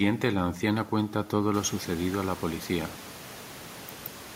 siguiente la anciana cuenta todo lo sucedido a la policía.